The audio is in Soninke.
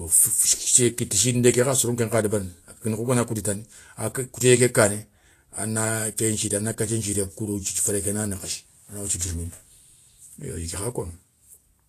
kitti sitindé ké kha soroŋa kenkha débérini ina fota koutou tani koutouyé ké kané a na féyé nthiti, ana kathié nthitéye koudo féré ké na nakhassi a na wassé yo iya ké kha kono dé.